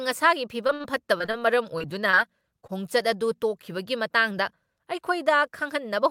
ꯑꯁꯥꯒꯤ ꯐꯤꯕꯝ ꯐꯠꯇꯕꯅ ꯃꯔꯝ ꯑꯣꯏꯗꯨꯅ ꯈꯣꯡꯆꯠ ꯑꯗꯨ ꯇꯣꯛꯈꯤꯕꯒꯤ ꯃꯇꯥꯡꯗ ꯑꯩꯈꯣꯏꯗ ꯈꯪꯍꯟꯅꯕ